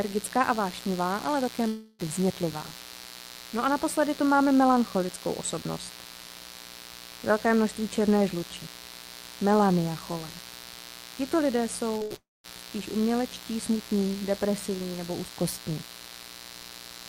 energická a vášnivá, ale také vznětlivá. No a naposledy tu máme melancholickou osobnost. Velké množství černé žluči. Melania cholé. Tito lidé jsou spíš umělečtí, smutní, depresivní nebo úzkostní.